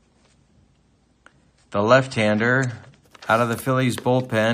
The left-hander out of the Phillies bullpen